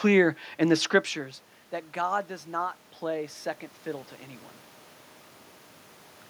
clear in the scriptures that God does not play second fiddle to anyone,